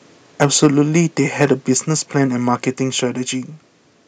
absolutely they had a business plan and marketing strategy